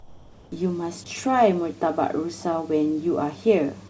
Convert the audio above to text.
you must try Murtabak Rusa when you are here